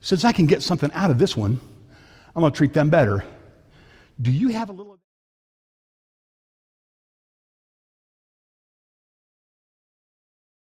Since I can get something out of this one, I'm going to treat them better. Do you have a little of that in you? Come on. Yeah, you, you do, don't you?